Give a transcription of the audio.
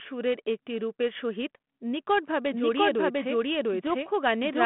সুরের একটি রূপের সহিত নিকটভাবে জড়িয়ে রয়েছে যক্ষগানের